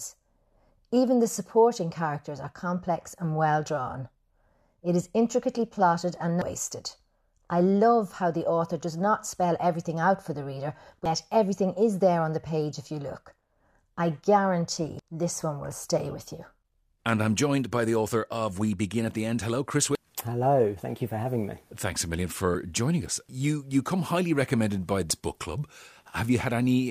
Even the supporting characters are complex and well drawn. It is intricately plotted and not wasted. I love how the author does not spell everything out for the reader, but yet everything is there on the page if you look. I guarantee this one will stay with you. And I'm joined by the author of We Begin at the End. Hello, Chris Hello, thank you for having me. Thanks a million for joining us. You you come highly recommended by this book club. Have you had any